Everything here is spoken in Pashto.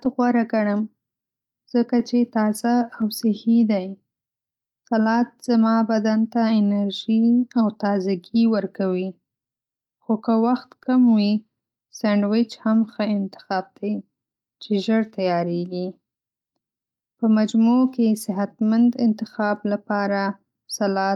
غوره ګڼم ځکه چې تازه او صحي دی. سلاد زما بدن ته انرژي او تازه ګي ورکوي. خو که وخت کم وي، سنډویچ هم ښه انتخاب دی چې ژر تیارېږي. په مجموع کې صحتمند انتخاب لپاره سلاد